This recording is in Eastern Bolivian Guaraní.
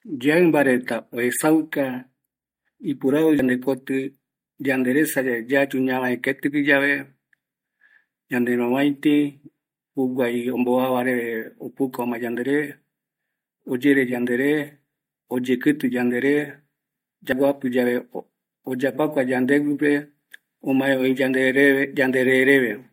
Yaimba reta oesauka iporoaiu yandekoti, yanderesa yave yayu ñavae keti gui yave, ñanerovaiti, juguai ombovava reve opuka omae yandere, oyere yandere, oyekiti yandere, yaguapi yave oyere yandere, oyapakua ome yendere reve